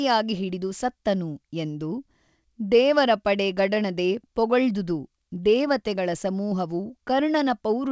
ಬಿಗಿಯಾಗಿ ಹಿಡಿದು ಸತ್ತನು ಎಂದು ದೇವರಪಡೆ ಗಡಣದೆ ಪೊಗೞ್ದುದು ದೇವತೆಗಳ ಸಮೂಹವು ಕರ್ಣನ